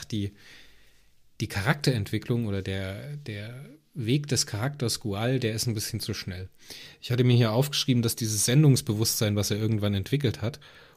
die, die Charakterentwicklung oder der, der Weg des Charakters Gual, der ist ein bisschen zu schnell. Ich hatte mir hier aufgeschrieben, dass dieses Sendungsbewusstsein, was er irgendwann entwickelt hat,